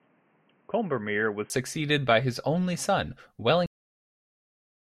Combermere was succeeded by his only son, Wellington Stapleton-Cotton.